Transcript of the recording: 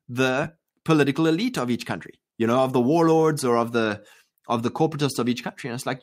the political elite of each country. You know, of the warlords or of the of the corporatists of each country. And it's like